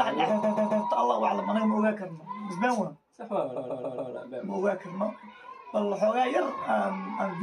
dhexdhex horta allah aclam anaga ma ogaa karno isbaan waa ma ogaa karno bal xoogaa yar aan